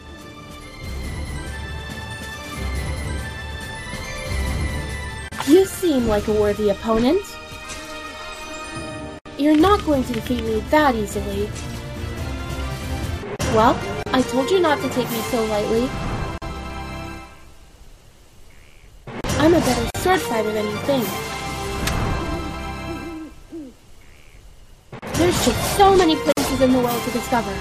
seem like a worthy opponent. You're not going to defeat me that easily. Well, I told you not to take me so lightly. I'm a better sword fighter than you think. There's just so many places in the world to discover.